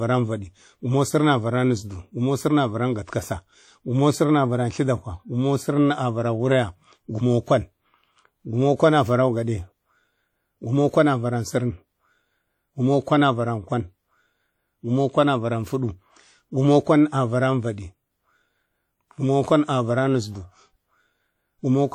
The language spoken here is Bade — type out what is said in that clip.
avəran vədi, gumo sərən avəran asdu, gumo sərən avəran gatkasa, gumo sərən aⱱərən tlaɗakwa, gumo sərən avəran wuraya, gumo kwan. Gumo kwan avəran gəde, gumo kwan avəran səran, gumo kwan avəran kwan, gumo kwan avəran fudu, gumo kwan avəran zsdu, gumo